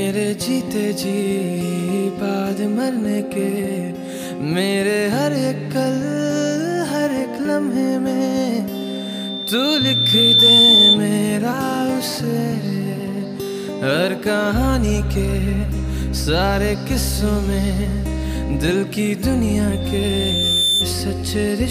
मेरे जीते जी बाद मरने के मेरे हर एक कल हर एक लम्हे में तू लिख दे मेरा उसे हर कहानी के सारे किस्सों में दिल की दुनिया के सच्चे